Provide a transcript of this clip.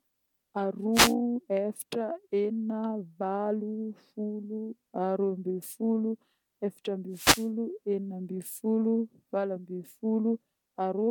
aroa, efatra, enigna, valo, folo, arombifolo, efatra ambifolo, enigna ambifolo, valo ambifolo,